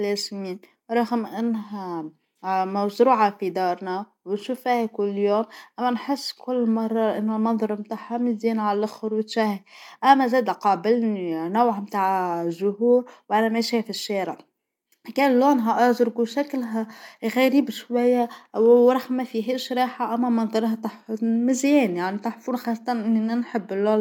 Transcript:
الياسمين رغم أنها مزروعة في دارنا ونشوفها كل يوم ابانحس كل مرة ان المنظر متاحها مزيان عالخروج، أما زادة قابلني نوع متاع زهور وأنا ماشية فالشارع كان لونها أزرق شكلها غريب شوية أوراق مفيهاش ريحة اما منظرها تح مزيانة يعنى تحفورخاصة إني نحب اللون